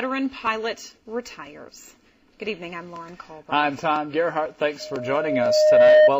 veteran pilot retires. Good evening. I'm Lauren Colbert. I'm Tom Gerhart. Thanks for joining us tonight. Well,